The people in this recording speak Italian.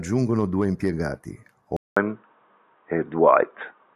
aggiungono due impiegati, Owen e Dwight.